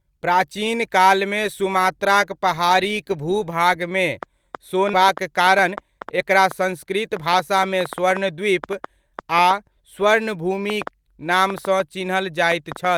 प्राचिनकालमे सुमात्राक पहाड़ीक भूभागमे, सुनक भेटबाक कारण एकरा संस्कृत भाषामे स्वर्णद्वीप आ स्वर्णभूमि नामसँ चिन्हल जाइत छल।